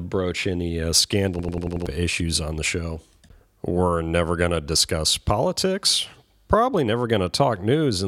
broach any uh, scandalous of issues on the show. We're never going to discuss politics. Probably never going to talk news